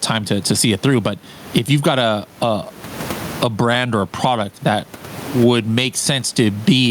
time to to see it through. But if you've got a a, a brand or a product that would make sense to be